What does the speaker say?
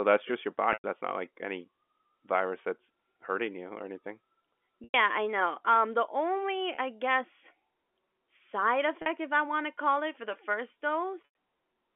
that's just your body. That's not like any virus that's hurting you or anything. Yeah, I know. Um, the only, I guess, side effect, if I want to call it, for the first dose